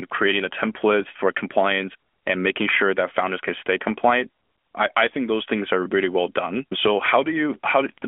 creating the templates for compliance and making sure that founders can stay compliant I, I think those things are really well done. So how do you how do,